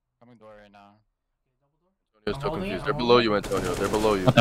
I'm still confused. It, They're below it. you, Antonio. They're below you. What the